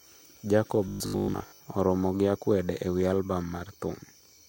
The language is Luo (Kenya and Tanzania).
Jacob Zuma: oromo gi akwede ewi albam mar thum